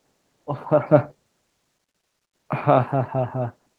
हाँ हाँ हाँ